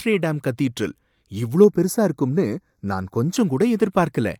dam cathedral இவ்ளோ பெருசா இருக்கும்னு நான் கொஞ்சம் கூட எதிர்பார்க்கல